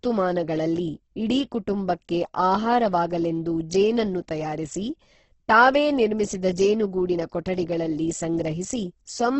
ಋತುಮಾನಗಳಲ್ಲಿ ಇಡೀ ಕುಟುಂಬಕ್ಕೆ ಆಹಾರವಾಗಲೆಂದು ಜೇನನ್ನು ತಯಾರಿಸಿ, ತಾವೇ ನಿರ್ಮಿಸಿದ ಜೇನುಗೂಡಿನ ಕೊಠಡಿಗಳಲ್ಲಿ ಸಂಗ್ರಹಿಸಿ,